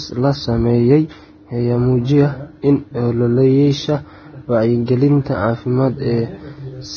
la sameeyay ayaa muujiyay in ololayaasha wacyigelinta caafimaad ee